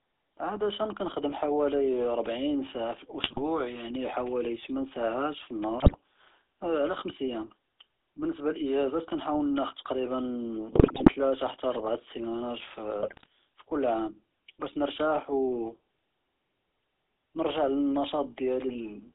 לְעַאדַה כּנְחַדֶם חֲוָאלִי רְבַעִין סַעַה פִּיסְבוּעַ יַעְנִי חֲוָאלִי תְּמֶן סְעָאוֹת פִּ פַלְנהַאר עַלַא חְ'מְס אַיָּאמ בִּנְסְבַּה לִיַא נְخּוּד תַקרִיבַּא בֵּין תְּלַאת רְבַע סִימָאנַאת כֹּל עָאם בַּאש נְרְתַּاح ו נְרַגְ'ע נַשְׁטַא דִיַאלִי